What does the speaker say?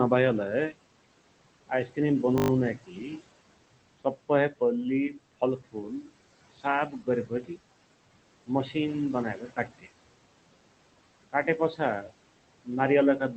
नभयालै आइसक्रिम बनुनाकी सप्पै पैल्ली फलफुल साप गरिबठे मसिन गरिबटे काट्या, काट्यापाछा नारियलका दुधमाइ